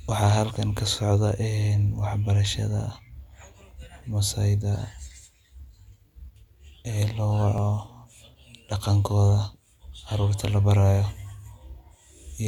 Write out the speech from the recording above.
Waxa halkan kasocda en waxbarashada maasaida ee lowaco daqankoda caruurta labarayo